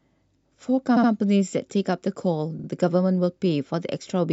for companies that take up the call the government will pay for the extra